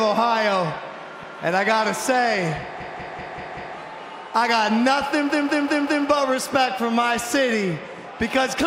Ohio. And I gotta say, I got nothing but respect for my city because